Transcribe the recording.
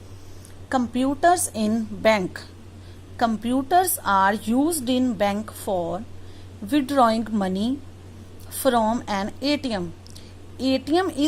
Computers in bank. Computers are used in bank for withdrawing money from an ATM. ATM is